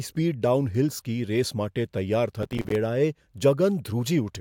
Speed downhill ski race માટે તૈયાર થતી વેળાએ જગન ધ્રુજી ઉઠ્યો.